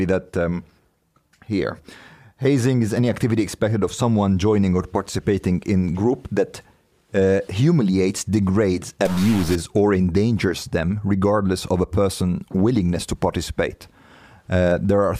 that um, here. Hazing is any activity expected of someone joining or participating in group that uh, humiliates, degrades, abuses, or endangers them, regardless of a person's willingness to participate. Uh, there are